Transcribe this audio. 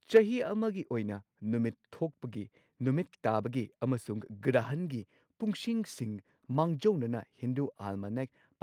ꯆꯍꯤ ꯑꯃꯒꯤ ꯑꯣꯏꯅ ꯅꯨꯃꯤꯠ ꯊꯣꯛꯄꯒꯤ, ꯅꯨꯃꯤꯠ ꯇꯥꯕꯒꯤ ꯑꯃꯁꯨꯡ ꯒ꯭ꯔꯍꯟꯒꯤ ꯄꯨꯡꯁꯤꯡꯁꯤꯡ ꯃꯥꯡꯖꯧꯅꯅ ꯍꯤꯟꯗꯨ ꯑꯦꯜꯃꯅꯦꯛ,